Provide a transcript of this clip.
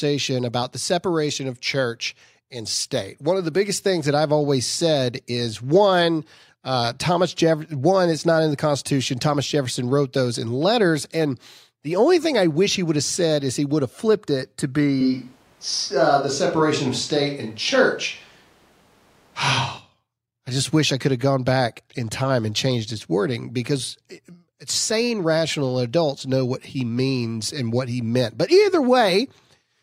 about the separation of church and state one of the biggest things that i've always said is one uh, thomas jefferson one is not in the constitution thomas jefferson wrote those in letters and the only thing i wish he would have said is he would have flipped it to be uh, the separation of state and church oh, I just wish I could have gone back in time and changed its wording because eh, sane, rational adults know what he means and what he meant. But either way,